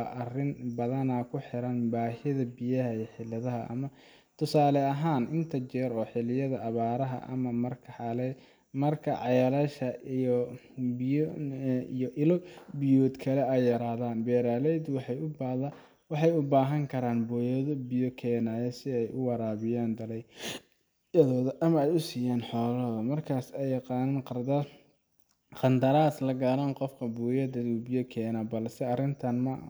arrin badanaa ku xiran baahida biyaha ee xilliyeedka ah. Tusaale ahaan, inta lagu jiro xilliyada abaaraha ama marka ceelasha iyo ilo-biyoodka kale ay yaraadaan, beeraleydu waxay u baahan karaan booyado biyo keenaya si ay u waraabiyaan dalagyadooda ama u siiyaan xoolaha. Markaas ayay qandaraas la galaan qof leh booyad oo biyo keena, balse arrintan